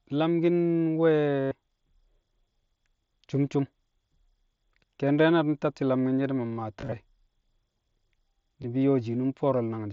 lamki̱n we̱- e̱- cum cum, ke̱e̱n di̱re̱ na ntacci̱ lamki̱n she̱ di̱ ma mmaa te̱re̱, ni̱bi̱ nyo̱o̱ shi̱nu̱m fo̱o̱re̱l nangji̱.